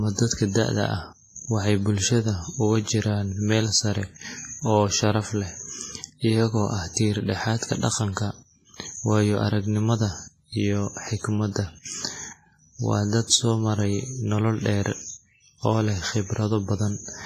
ama dadka da'ada ah waxay bulshada oga jiraan Mel saare oo sharaf leh ayago ah tir dhaxadka dhaqanka wayo arag nimada iyo xigmada waa dad soo maray nolol dheer oo leh qibrado badan